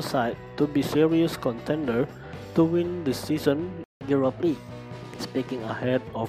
side to be serious contender to win this season Europa League. Speaking ahead of